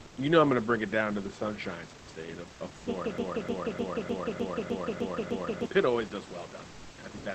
You know, I'm going to bring it down to the sunshine state of, of Florida. Pitt always does well down here. I mean, I think